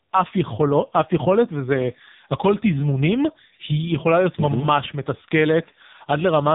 אף, יכולו, אף יכולת, וזה הכל תזמונים, היא יכולה להיות mm-hmm. ממש מתסכלת, עד לרמה